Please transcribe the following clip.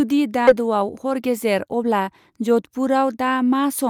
जुदि दा कलरेड'आव हर गेजेर अब्ला ज'धपुराव दा मा